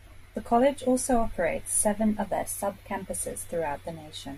The college also operates seven other sub-campuses throughout the nation.